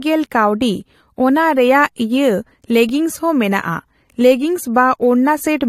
ᱜᱮᱞ ᱠᱟᱣᱰᱤ ᱚᱱᱟ ᱨᱮᱭᱟᱜᱤᱭᱟᱹ ᱞᱮᱜᱤᱱᱥ ᱦᱚᱸ ᱢᱮᱱᱟᱜᱼᱟ ᱾ ᱞᱮᱜᱤᱱᱥ ᱵᱟ ᱳᱲᱱᱟ ᱥᱮᱴ